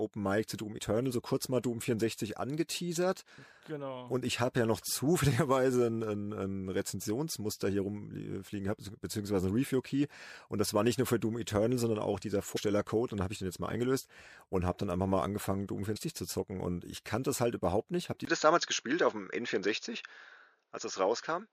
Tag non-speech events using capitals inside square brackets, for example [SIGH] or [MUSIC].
Open Mic zu Doom Eternal so kurz mal Doom 64 angeteasert. Genau. Und ich habe ja noch [LAUGHS] zufälligerweise ein, ein, ein Rezensionsmuster hier rumfliegen gehabt, beziehungsweise ein Review-Key. Und das war nicht nur für Doom Eternal, sondern auch dieser Vorbestellercode. Und dann habe ich den jetzt mal eingelöst und habe dann einfach mal angefangen, Doom 64 zu zocken. Und ich kannte das halt überhaupt nicht. Habt ihr das damals gespielt auf dem N64? als das rauskam?